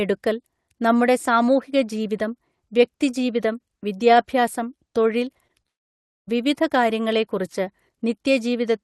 എടുക്കൽ, നമ്മുടെ സാമൂഹിക ജീവിതം, വ്യക്തി ജീവിതം, വിദ്യാഭ്യാസം, തൊഴിൽ വിവിധ കാര്യങ്ങളെ കുറിച്ച് നിത്യ ജീവിതത്തിൽ